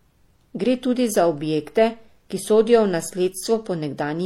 Gre tudi za objekte, ki sodijo v nasledstvo po nekdanji